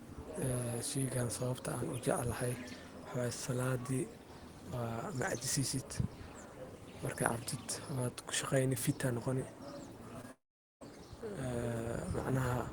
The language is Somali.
waxaa waye macajiseysid waa shaqeyni